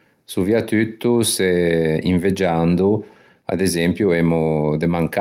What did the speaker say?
soviatutto se invegiando ad esempio emmo de